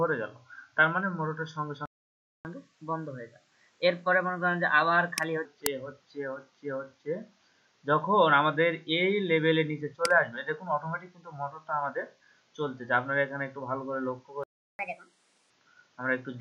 ভরে গেল তার মানে মোটরটার সঙ্গে সঙ্গে বন্ধ হয়ে যাবে এরপরে মনে করেন যে আবার খালি হচ্ছে হচ্ছে হচ্ছে হচ্ছে যখন আমাদের এই লেভেলে নিচে চলে আসবে দেখুন অটোমেটিক কিন্তু মোটরটা আমাদের চলতেছে আপনারা এখানে একটু ভালো করে লক্ষ্য করে দেখুন আমরা একটু